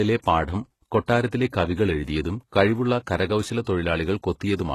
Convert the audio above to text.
പാഠം കൊട്ടാരത്തിലെ കവികൾ എഴുതിയതും കഴിവുള്ള കരകൗശലത്തൊഴിലാളികൾ കൊത്തിയതുമാണ്.